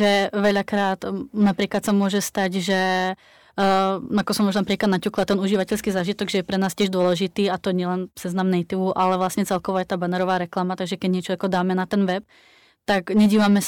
Takže velakrát mm, například se může stát, že Uh, ako som už napríklad naťukla, ten užívateľský zážitok, že je pre nás tiež dôležitý a to nielen seznam native, ale vlastne celková je tá bannerová reklama, takže keď niečo ako dáme na ten web, tak nedíváme